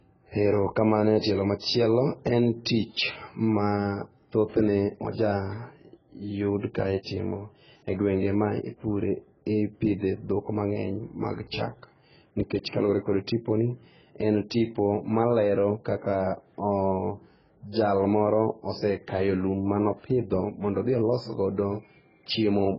Erokamano e tielo machielo en tich ma thothne ja yud ka itimo e gwenge ma ipure, ipidhe dhok mang'eny mag chak nikech kaluore kod tiponi en tipo malero kaka ooo jalmoro osekayo lum manopidho mondodhi olosgodo chiemo